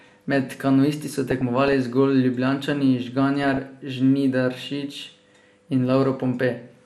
Med kanuisti so tekmovali zgolj Ljubljančani Žganjar, Žnidaršič in Lovro Pompe.